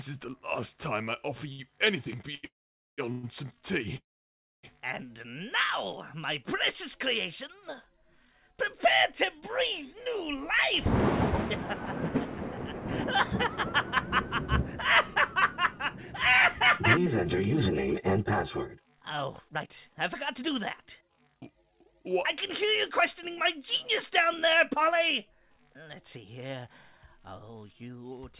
is the last time I offer you anything beyond some tea. And now, my precious creation, Prepare to breathe new life! Please enter username and password. Oh, right. I forgot to do that. What? I can hear you questioning my genius down there, Polly! Let's see here. O U